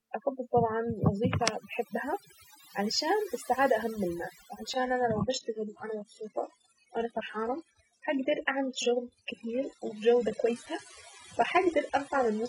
افضل طبعا وظيفة بحبها، علشان السعادة اهم من المال، وعلشان انا لو بشتغل وانا مبسوطة وانا فرحانة هقدر اعمل شغل كثير وبجودة كويسة فهقدر ارفع من